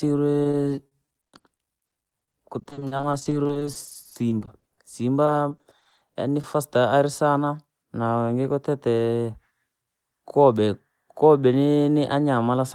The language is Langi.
asirwe, kwatite mnyama asirwe simba, simba yaani fasta alisana, na na wingi kwatite kobe, kobe ni anyamala